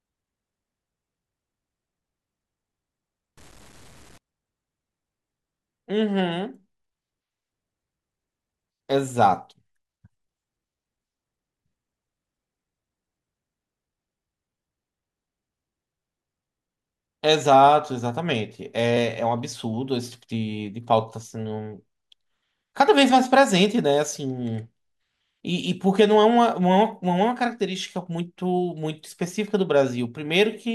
Uhum. Exato. Exato, exatamente. É, é um absurdo esse tipo de, de pauta tá sendo cada vez mais presente, né? Assim, e, e porque não é uma, uma, uma característica muito, muito específica do Brasil. Primeiro